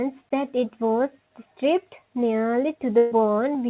that it was stripped, nearly to the bone,